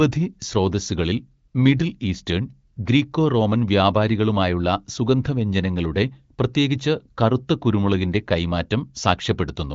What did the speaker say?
നിരവധി സ്രോതസ്സുകളിൽ middle eastern, Greco Roman വ്യാപാരികളുമായുള്ള സുഗന്ധവ്യഞ്ജനങ്ങളുടെ, പ്രത്യേകിച്ച് കറുത്ത കുരുമുളകിൻ്റെ, കൈമാറ്റം സാക്ഷ്യപ്പെടുത്തുന്നു.